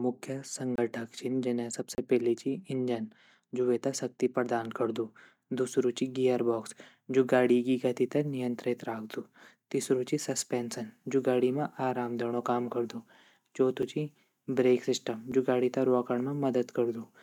मुख्य संघटक छीन जने सबसे पैली ची इंजन जू वेता शक्ति प्रदान करदू दूसरू ची गियर बॉक्स जू गाड़ी गी गति त नियंत्रित राखदू तीसरू ची सस्पेंशन जू गाड़ी म आराम दयोणों काम करदू चौथू ची ब्रेक सिस्टम जू गाड़ी त रवोकण म मदद करदू